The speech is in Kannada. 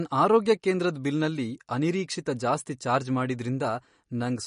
ಆರೋಗ್ಯ ಕೇಂದ್ರದ್ ಬಿಲ್ನಲ್ಲಿ ಅನಿರೀಕ್ಷಿತ ಜಾಸ್ತಿ ಚಾರ್ಜ್ ಮಾಡಿದ್ರಿಂದ ನಂಗ್